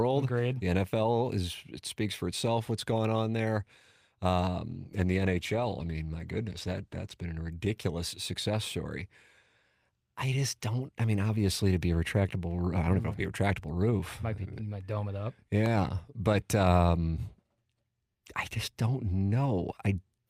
world. Agreed. The NFL is it speaks for itself. What's going on there? Um, and the NHL, I mean, my goodness, that that's been a ridiculous success story. I just don't. I mean, obviously, to be a retractable, I don't even know if it'd be a retractable roof. Might be, you might dome it up. Yeah, but um, I just don't know. I,